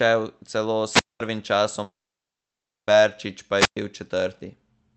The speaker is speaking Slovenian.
celo prvim časom Berčič pa bil četrti.